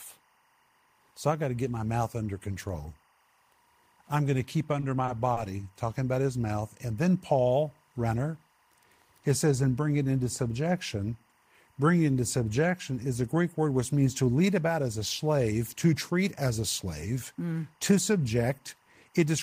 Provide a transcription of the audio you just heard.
So I got to get my mouth under control. I'm going to keep under my body, talking about his mouth. And then Paul, Renner, it says, and bring it into subjection bring into subjection is a Greek word which means to lead about as a slave, to treat as a slave, mm. to subject. It